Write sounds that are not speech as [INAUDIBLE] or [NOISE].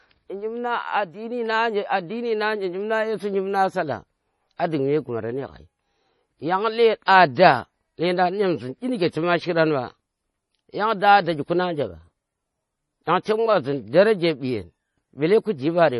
jimnan addini anje, addini na anje jiim na a yesu, jim na a salah a ding me gumoran yaghai yong [UNINTELLIGIBLE] a da gyemzin inige chama shiran ɓa, yan chewa zhin daraje mbu yeng bele kuji mbarem